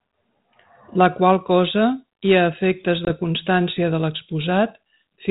La qual cosa i a efectes constància de l'exposat